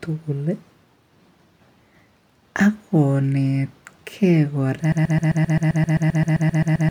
tugul Ako akonetke kora kit